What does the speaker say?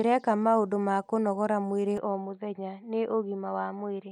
Ndĩreka maũndũ ma kũnogora mwĩrĩ o mũthenya nĩ ũgima wa mwĩrĩ.